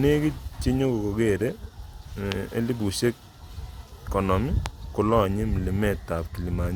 Konekit chenyokokere 50,000 kolonye mlimet Kilimanjaro